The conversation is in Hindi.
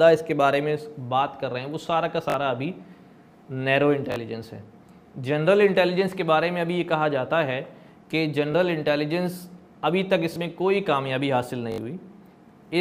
इसके बारे में बात कर रहे हैं वो सारा का सारा अभी नैरो इंटेलिजेंस है जनरल इंटेलिजेंस के बारे में अभी ये कहा जाता है कि जनरल इंटेलिजेंस अभी तक इसमें कोई कामयाबी हासिल नहीं हुई